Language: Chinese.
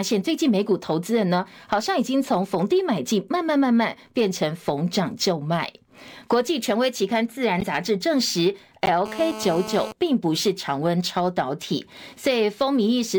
现，最近美股投资人呢，好像已经从逢低买进，慢慢慢慢变成逢涨就卖。国际权威期刊《自然》杂志证实，LK99 并不是常温超导体，所以风靡一时